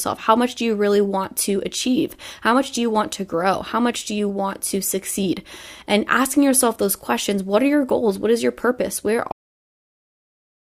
yourself? How much do you really want to achieve? achieve? How much do you want to grow? How much do you want to succeed? And asking yourself those questions what are your goals? What is your purpose? Where